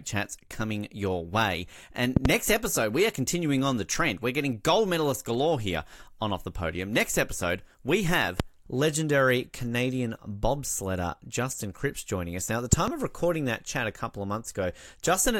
chats coming your way. And next episode, we are continuing on the trend. We're getting gold medalist galore here on Off the Podium. Next episode, we have legendary Canadian bobsledder Justin Kripps joining us. Now, at the time of recording that chat a couple of months ago, Justin